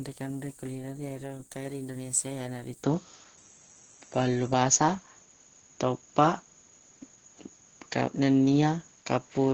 Anre-kanre kuliner yaro engka e ri indonesia yanaritu pallubasa toppaq ka- nennia kapurung.